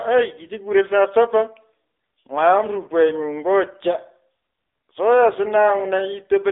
aai kichi kukorel sa sapa any’una amm rukwenyu nyo cho. Soya asna uny’una yeigh topo